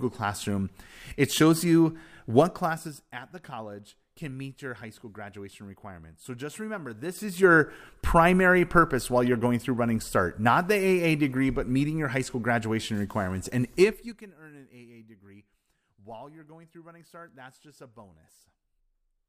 Classroom. It shows you what classes at the college can meet your high school graduation requirements. So just remember, this is your primary purpose while you're going through Running Start. Not the AA degree, but meeting your high school graduation requirements. And if you can earn an AA degree while you're going through Running Start, that's just a bonus.